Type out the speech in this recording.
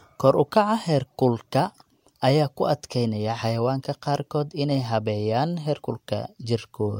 Kor u kaca heerkulka ayaa ku adkeynaya xayawaanka qaarkood inay habeeyaan heerkulka jirkooda.